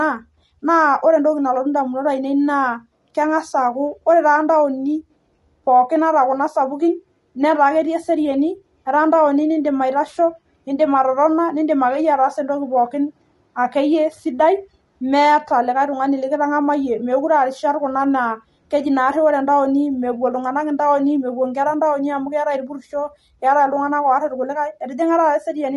naa ore entoki nalotu indamunot ainei naa keng'as aaku ore taa intaoni pookin ata kuna sapukin netaa ketii eseriani etaa intaoni nindim aitasho indim atotona nindim akeyie ataasa entoki pookin akeyie sidai meeta olikae tung'ani likitang'amayie mekure arishat kuna naa keji naarri ore intaoni mepuo iltung'anak intaoni mepuo inkera intaoni amu keetae irpurisho keetae iltung'anak oarr irkulikae etijing'a taata eseriani